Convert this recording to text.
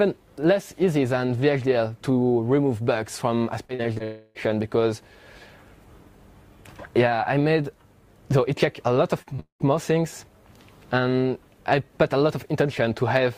even less easy than VHDL to remove bugs from Aspen HDL because, yeah, I made, so it checked a lot of much more things and I put a lot of intention to have